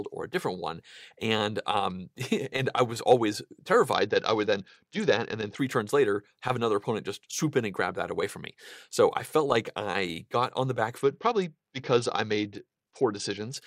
or a different one. And um, and I was always terrified that I would then do that and then three turns later have another opponent just swoop in and grab that away from me. So I felt like I got on the back foot probably because I made poor decisions,